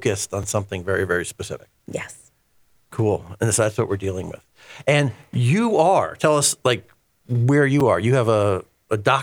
focused on something very, very specific. Yes. Cool. And so that's what we're dealing with. And you are, tell us like where you are. You have a, a doctorate